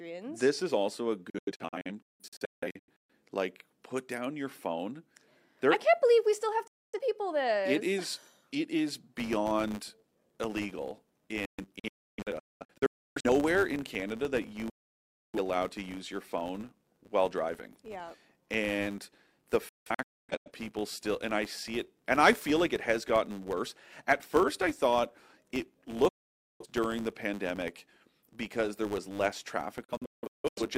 pedestrians this is also a good time to say like put down your phone there, I can't believe we still have to people this. It is it is beyond illegal in in Canada. There's nowhere in Canada that you allowed to use your phone while driving. Yeah. And the fact that people still and I see it and I feel like it has gotten worse. At first I thought it looked during the pandemic because there was less traffic on the road. Mm. So it